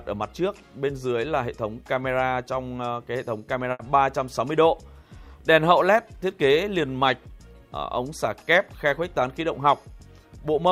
ở mặt trước, bên dưới là hệ thống camera trong ờ, cái hệ thống camera 360 độ. Đèn hậu LED thiết kế liền mạch, ờ, ống xả kép, khe khuếch tán khí động học. Bộ mâm